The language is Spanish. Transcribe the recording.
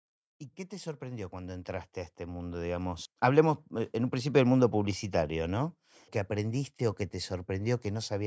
¿Y qué te sorprendió cuando entraste a este mundo, digamos? Hablemos eh, en un principio del mundo publicitario, ¿no? ¿Que aprendiste o que te sorprendió que no sabías